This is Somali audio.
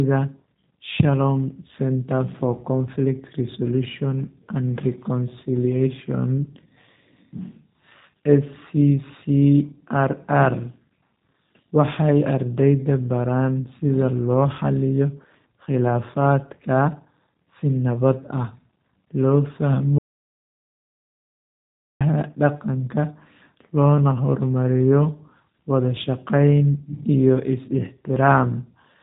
sitha shalom centre for conflict resolution and reconciliation SCCRR waxee ardeyda baran sitha lobixiyo qilafaadka si nawad ah lo fahmo daqanka lona hormariyo wadha saqeyn iyo ixtiram,